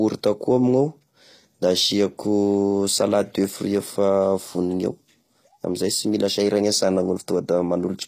yaourt koa amignao, da asiako salade de fruit efa vonona eo, amizay sy mila sahira e sagna gnolo fa tonga da manolotra